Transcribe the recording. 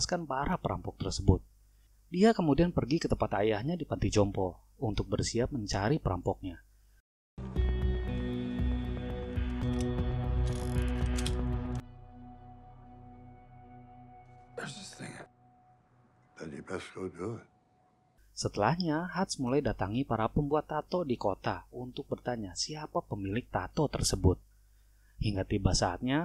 para perampok tersebut. Dia kemudian pergi ke tempat ayahnya di panti jompo untuk bersiap mencari perampoknya. Setelahnya, Hats mulai datangi para pembuat tato di kota untuk bertanya siapa pemilik tato tersebut. Hingga tiba saatnya,